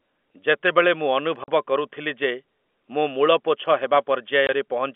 ଯେତେବେଳେ ମୁଁ ଅନୁଭବ କରୁଥିଲି ଯେ ମୁଁ ମୂଳପୋଛ ହେବା ପର୍ଯ୍ୟାୟରେ